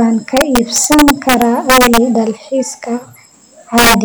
baan ka iibsan karaa olly dalxiiska caadiga